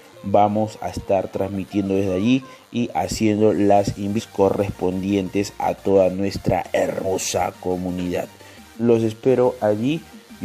vamos a estar transmitiendo desde allí y haciendo las invitaciones correspondientes a toda nuestra hermosa comunidad. Los espero allí,